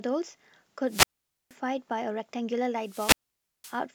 brothels could identified by a rectangular light out